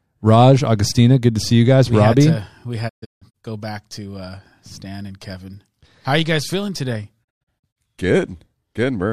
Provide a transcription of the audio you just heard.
Raj, Augustina, good to see you guys. We Robbie. Had to, we had to go back to uh, Stan and Kevin. How you guys feeling today? Good. Good, bro.